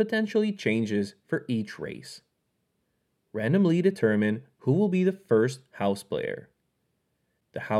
potentially changes for each race. Randomly determine who will be the first house player. The house